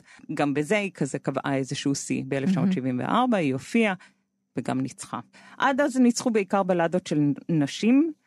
גם בזה היא כזה קבעה איזשהו שיא ב-1974, mm-hmm. היא הופיעה וגם ניצחה. עד אז ניצחו בעיקר בלדות של נשים,